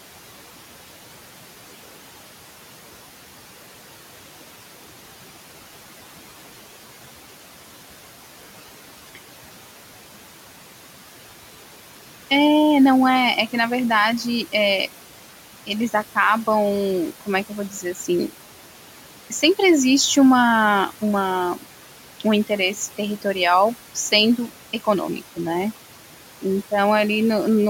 É, não é. É que, na verdade, é, eles acabam. Como é que eu vou dizer assim? Sempre existe uma, uma, um interesse territorial sendo econômico, né? Então, ali no, no